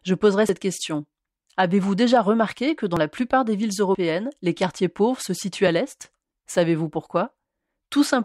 je poserai cette question. Avez-vous déjà remarqué que dans la plupart des villes européennes, les quartiers pauvres se situent à l'est Savez-vous pourquoi Tout